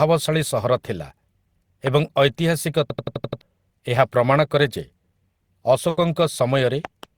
ପ୍ରଭାବଶାଳୀ ସହର ଥିଲା ଏବଂ ଐତିହାସିକ ଏହା ପ୍ରମାଣ କରେ ଯେ, ଅଶୋକଙ୍କ ସମୟରେ